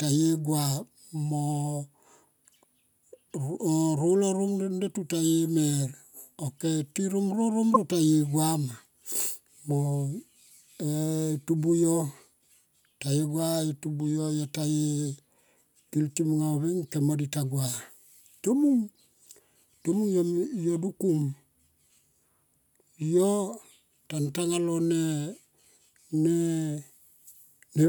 ve gua mo rolo mdetu ta ye mer ok ti rom rom no ti ta e gua ma mo e tubu yo. Yo taye killing mo nga oveng kemo di taye gua tomung yo tan tanga lone ne